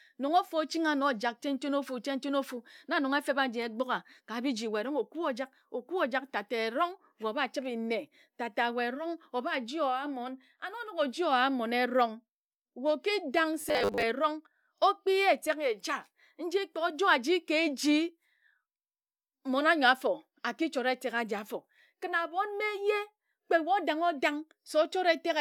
nong ofu oching anor ojak chen chen ofu chen chen ofu na nong efebe aji egbor a kabi ji wae erong okua ojak okua ojak tata erong wae obachibe nne tata wae erong oba ji owa mmon and onok oji owa mmon erong wae okidang se wae erong okpi ye etok eja nji kpor ojor aji ke eji mmon anyor afor akichord etek anyi afor kin abon ma eje kpe wae odangodang se ochort etek